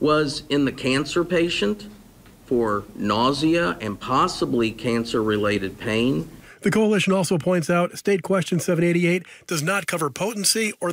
was in the cancer patient for nausea and possibly cancer related pain, the coalition also points out State Question 788 does not cover potency or